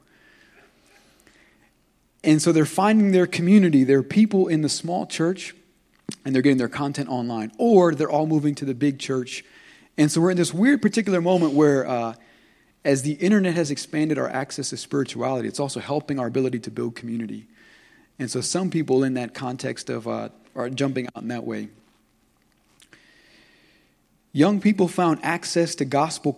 And so they're finding their community, their people in the small church, and they're getting their content online, or they're all moving to the big church. And so we're in this weird particular moment where, uh, as the internet has expanded our access to spirituality, it's also helping our ability to build community. And so some people in that context of uh, are jumping out in that way young people found access to gospel